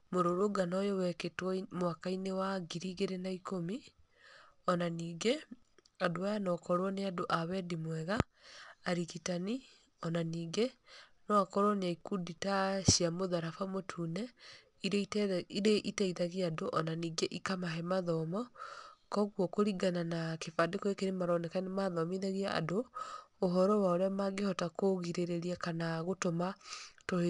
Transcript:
mũrũrũngano ũyũ wekĩtwo mwaka wa ngiri igĩrĩ na ikũmi, ona ningĩ andũ aya okorwo nĩ a wendi mwega, arigitani, ona ningĩ no akorwo nĩ ikundi ta cia mũtharaba mũtune iria iteithagia andũ naningĩ ikamahe mathomo, kũogu kũringanana kĩbandĩko gĩkĩ nĩ mathomithagia andũ ũhoro wa ũrĩa mangĩhota kũrigĩrĩria na gũtũma tũhĩĩ